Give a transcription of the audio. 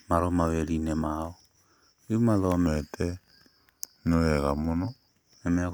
marĩ mawĩra-inĩ mao. Rĩu mathomete, nĩ wega mũno,